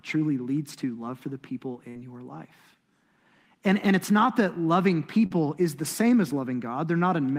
truly leads to love for the people in your life. And, and it's not that loving people is the same as loving God, they're not